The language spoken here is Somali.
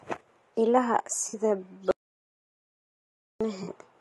Ilaha sida aadanaha.